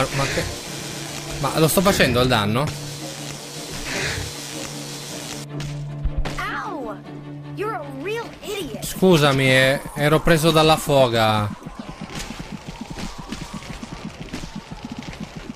Ma che... Ma lo sto facendo il danno? Scusami, eh, ero preso dalla foga.